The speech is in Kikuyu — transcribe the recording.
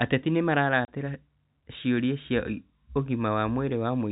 Ateti nĩmararatera ciũria cia ũgima wa mwĩrĩ wa